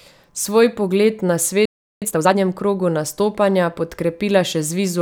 Svoj pogled na svet sta v zadnjem krogu nastopanja podkrepila še z